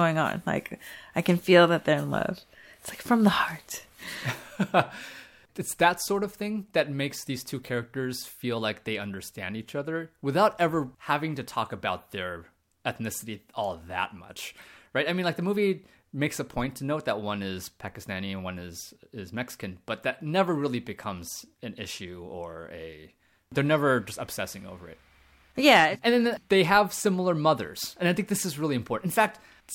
going on. Like I can feel that they're in love. It's like from the heart. it's that sort of thing that makes these two characters feel like they understand each other without ever having to talk about their ethnicity all that much, right? I mean, like the movie makes a point to note that one is Pakistani and one is is Mexican, but that never really becomes an issue or a they're never just obsessing over it. Yeah. And then they have similar mothers. And I think this is really important. In fact,